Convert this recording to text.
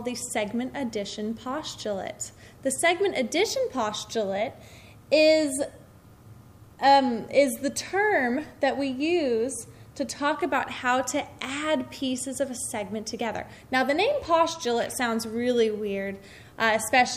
the segment addition postulate. The segment addition postulate is um, is the term that we use to talk about how to add pieces of a segment together. Now, the name postulate sounds really weird, uh, especially